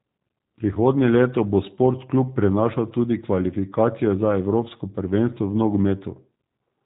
Prihodnje leto bo Sport Klub prenašal tudi kvalifikacije za Evropsko prvenstvo v nogometu.